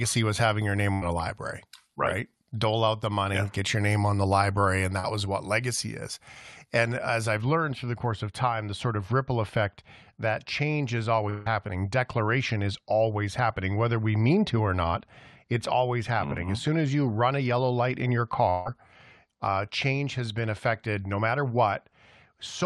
legacy was having your name on a library, right? right? Dole out the money, yeah. get your name on the library, and that was what legacy is. And as I've learned through the course of time, the sort of ripple effect that change is always happening, declaration is always happening, whether we mean to or not, it's always happening. Mm-hmm. As soon as you run a yellow light in your car, uh, change has been affected no matter what so far